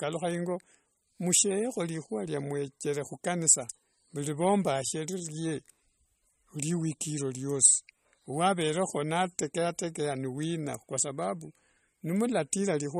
mukalukha engo msheyeho erihua rya muechere hukanisa mbu rivombashe rirye riwiki ero eriosi, waverekho natekeatekea newina kwa sababu nimulatira erihua